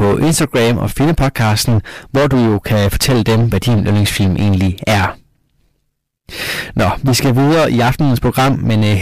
på Instagram og finde podcasten, hvor du jo kan fortælle dem, hvad din yndlingsfilm egentlig er. Nå, vi skal videre i aftenens program, men øh,